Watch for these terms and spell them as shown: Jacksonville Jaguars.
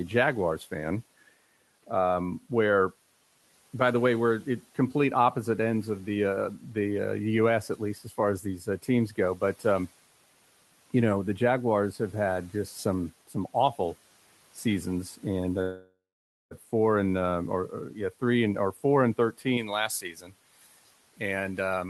Jaguars fan. Um, where, by the way, we're at complete opposite ends of the uh, the uh, U.S. at least as far as these uh, teams go. But um, you know, the Jaguars have had just some some awful seasons, and I what four and um, or, or yeah three and or four and thirteen last season, and um, although